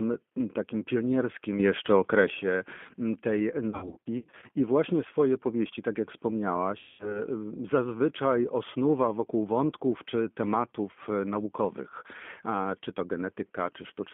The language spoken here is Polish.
takim pionierskim jeszcze okresie tej nauki. I właśnie swoje powieści, tak jak wspomniałaś, zazwyczaj osnuwa wokół wątków czy tematów naukowych. Czy to genetyka, czy sztuczna